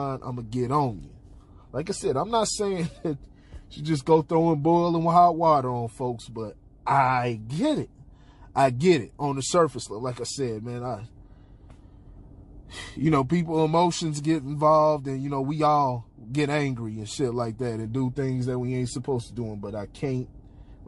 line, I'ma get on you. Like I said, I'm not saying that you just go throwing boiling hot water on folks, but I get it. I get it on the surface. Like I said, man, I you know, people emotions get involved and, you know, we all get angry and shit like that and do things that we ain't supposed to do. But I can't,